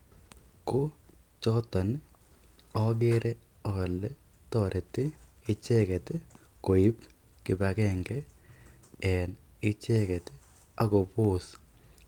ko choton okere olee toreti icheket koib kibakenge en icheket ak kobos